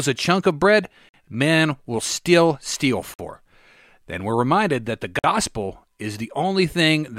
as a chunk of bread, man will still steal for. Then we're reminded that the gospel is the only thing that